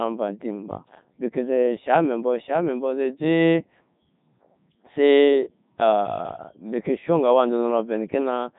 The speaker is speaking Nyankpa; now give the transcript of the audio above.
enava din ba embi ke zɛ shaŋ amɛ mbɔ shaŋ amɛ mbɔ zɛ je se mbi ke sho eŋge awa njɔnjɔnɔ a vɛ deke na